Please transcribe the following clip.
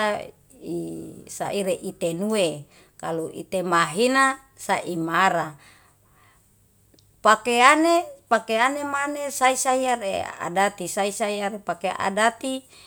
sa i saire itenue. Kalu itemahina saimara, pakiane pakiane maneh saisaire adati, saisaire pake adati